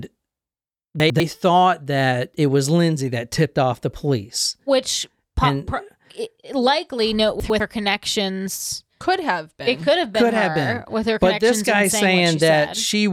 they thought that it was Lindsay that tipped off the police. Which po- and, pro- likely note with her connections could have been. It could have been could her, have been. with her But this guy's saying, she that said. she